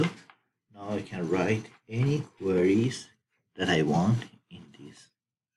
Now I can write any queries that I want in this